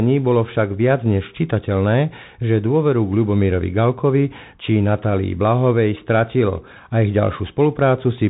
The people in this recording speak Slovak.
bolo však viac než čitateľné, že dôveru k Ľubomírovi Galkovi či Natálii Blahovej stratil a ich ďalšiu spoluprácu si